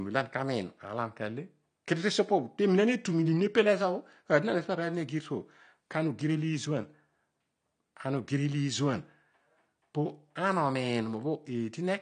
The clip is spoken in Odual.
molo ana ka miin aar lo ana kale, kedio tesiopo te mina ni etu milo te pel ezo. Aadonaan kezobho aar ȯ negir suo, kana ngir ilizuan, poana oniin mobho eedi neki